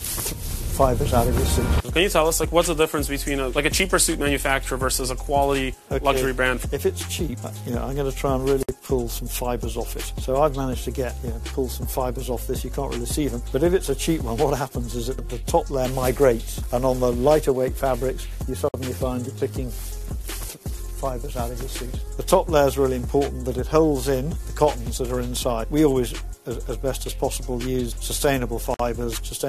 fibers out of your suit. Can you tell us, like, what's the difference between a, like a cheaper suit manufacturer versus a quality okay. luxury brand? If it's cheap, uh, you know, I'm going to try and really pull some fibers off it. So I've managed to get, you know, pull some fibers off this. You can't really see them. But if it's a cheap one, what happens is that the top layer migrates, and on the lighter weight fabrics, you suddenly find you're picking fibres out of your suit. The top layer is really important that it holds in the cottons that are inside. We always as, best as possible use sustainable fibres. Sustainable